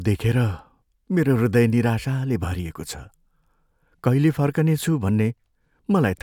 देखेर मेरो हृदय निराशाले भरिएको छ। कहिले फर्कनेछु भन्ने मलाई